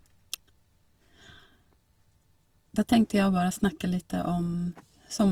Da tenkte jeg å bare snakke litt om